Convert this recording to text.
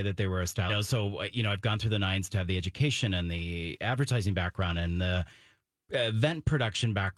that they were a style know, so uh, you know, I've gone through the nines to have the education and the advertising background and the uh, event production